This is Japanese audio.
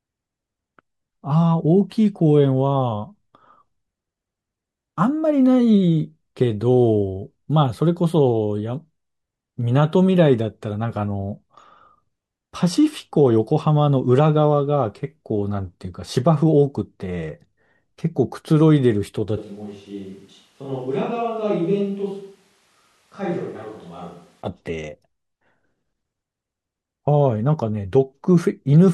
ああ、大きい公園は、あんまりないけど、まあ、それこそ、や、みなとみらいだったら、なんかあの、パシフィコ横浜の裏側が結構、なんていうか、芝生多くて、結構くつろいでる人たちも多いし、しその裏側がイベント会場になることもある、あって、はい、なんかね、ドッグフェ、犬